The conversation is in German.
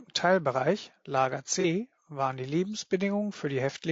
Teilbereich, Lager C, waren die Lebensbedingungen für die Häftlinge